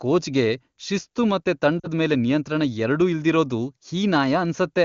ಕೋಚ್ಗೆ ಶಿಸ್ತು ಮತ್ತೆ ತಂಡದ್ ಮೇಲೆ ನಿಯಂತ್ರಣ ಎರ್ಡೂ ಇಲ್ದಿರೋದು ಹೀನಾಯ ಅನ್ಸತ್ತೆ.